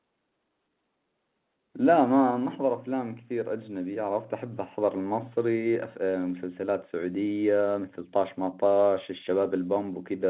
لا ما ما أحضر أفلام كثير أجنبي عرفت أحب أحضر المصري أف... آه، مسلسلات سعودية مثل طاش ما طاش الشباب البومب وكذا